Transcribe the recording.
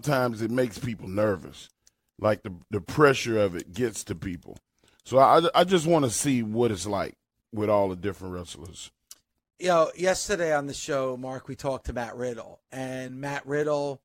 sometimes it makes people nervous. Like the the pressure of it gets to people. So I I just want to see what it's like with all the different wrestlers? You know, yesterday on the show, Mark, we talked to Matt Riddle, and Matt Riddle,